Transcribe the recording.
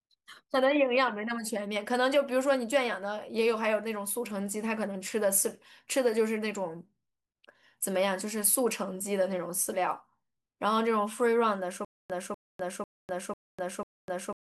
可能营养没那么全面，可能就比如说你圈养的也有，还有那种速成鸡，它可能吃的饲吃的就是那种怎么样，就是速成鸡的那种饲料，然后这种 free run 的，说